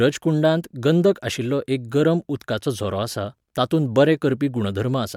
सूरजकुंडांत गंदक आशिल्लो एक गरम उदकाचो झरो आसा, तातूंत बरे करपी गुणधर्म आसात.